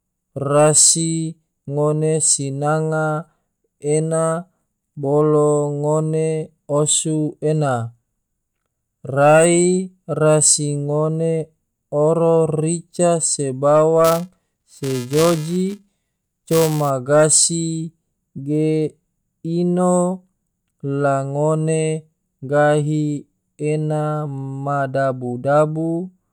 rasi ngone sinanga ena bolo ngone osu ena, rai rasi ngone oro rica, se bawang, se joji, coma gasi ge ino la ngone gahi ena ma dabu-dabu,